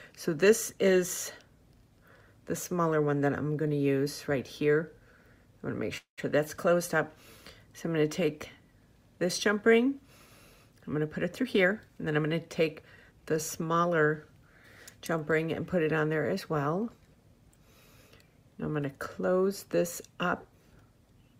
So this is the smaller one that I'm gonna use right here. I wanna make sure that's closed up. So I'm gonna take this jump ring, I'm gonna put it through here, and then I'm gonna take the smaller jump ring and put it on there as well. And I'm gonna close this up